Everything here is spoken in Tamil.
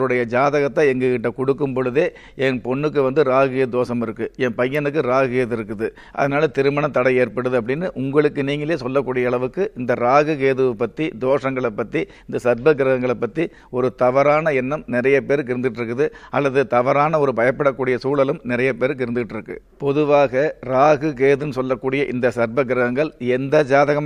அவருடைய ஜாதகத்தை எங்ககிட்ட கொடுக்கும் பொழுதே என் பொண்ணுக்கு வந்து ராகு தோஷம் இருக்குது என் பையனுக்கு ராகு கேது இருக்குது அதனால் திருமண தடை ஏற்படுது அப்படின்னு உங்களுக்கு நீங்களே சொல்லக்கூடிய அளவுக்கு இந்த ராகு கேதுவை பற்றி தோஷங்களை பற்றி இந்த சர்ப கிரகங்களை பற்றி ஒரு தவறான எண்ணம் நிறைய பேருக்கு இருந்துகிட்ருக்குது அல்லது தவறான ஒரு பயப்படக்கூடிய சூழலும் நிறைய பேருக்கு இருந்துகிட்டு இருக்குது பொதுவாக ராகு கேதுன்னு சொல்லக்கூடிய இந்த சர்ப கர்ப்ப கிரகங்கள் எந்த ஜாதகமாக